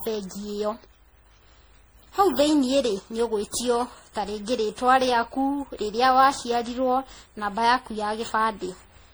bengi ĩyo. Hau thĩiniĩ rĩ, nĩ ũgwĩtio ta rĩngĩ rĩtwa rĩakũ, rĩrĩa wa ciarirwo, namba yaku ya gĩbandĩ.